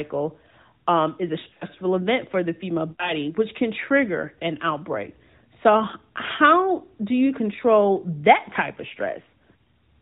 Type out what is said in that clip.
cycle um, is a stressful event for the female body, which can trigger an outbreak. So, how do you control that type of stress?